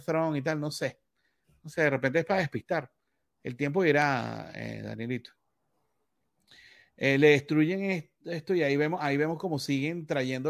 Strong y tal, no sé, no sé, de repente es para despistar. El tiempo irá, eh, Danielito. Eh, le destruyen esto y ahí vemos, ahí vemos cómo siguen trayendo